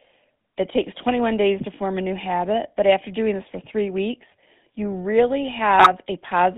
it takes 21 days to form a new habit, but after doing this for three weeks, you really have a positive